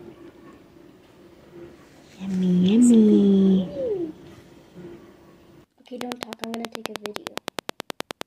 Yummy, yummy. Okay, don't talk. I'm gonna take a video.